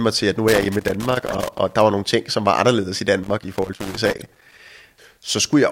mig til, at nu er jeg hjemme i Danmark, og, og der var nogle ting, som var anderledes i Danmark i forhold til USA. Så skulle jeg